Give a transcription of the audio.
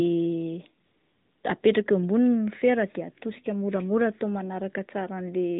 de apetraka eo amboniny ny fera de atosika moramora atao manaraka tsara le